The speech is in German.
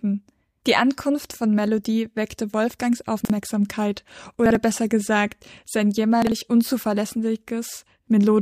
Die Ankunft von Melody weckte Wolfgangs Aufmerksamkeit oder besser gesagt sein jämmerlich unzuverlässiges melodisches